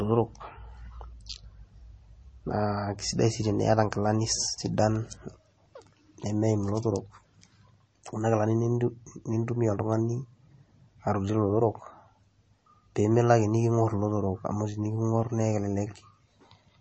ilotorok naa kesidai sii teniata nkilani sidan nemeim ilotorok, nintumia oltungani pemilo ake nikingor lotorok amu tenikingor